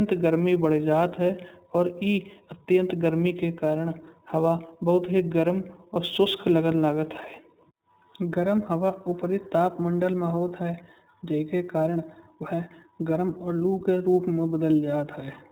गर्मी बढ़ जात है। और ए अत्यंत गर्मीके के कारण हवा बहुत ही गर्म और शुष्क लगन लागत है। गरम हवा ऊपरी तापमंडल में होत है। जय के कारण वह गरम और लू के रूप में बदल जात है।